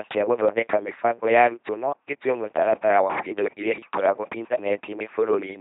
gĩa gũthondeka mĩbango ya arutwo no ĩtue mũtaratara wa indo iria ikoragwo intaneti-inĩ bũrũri-inĩ